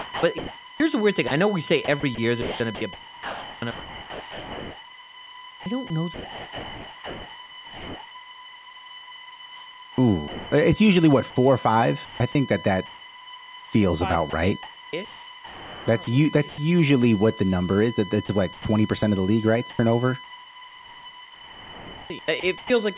call. But here's the weird thing: I know we say every year there's going to be a, a ton of head coaching openings. I don't know that there's going to be a ton this year. Do you? Ooh, it's usually what four or five. I think that that feels five, about right. Ish. Uh, ah, that's you. That's usually what the number is. That that's like twenty percent of the league, rights Turnover. Yeah, uh, we'll see. Uh, it feels like